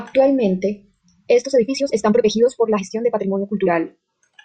Actualmente, estos edificios están protegidos por la gestión de patrimonio cultural.